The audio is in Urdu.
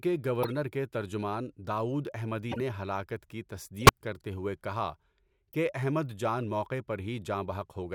کے گورنر کے ترجمان داؤد احمدی نے ہلاکت کی تصدیق کرتے ہوئے کہا کہ احمد جان موقع پر ہی جاں بحق ہو